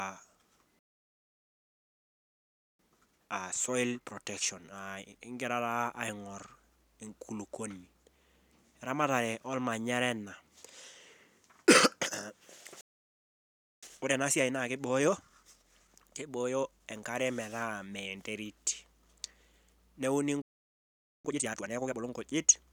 soil protection ekigira taa aing'or enkulukoni. Iramatare olmanyara ana. Ore ena siai naa keibooyo, keibooyo enkare metaa meea enterit. Neuni enkujit tiatua, neaku kebulu enkujit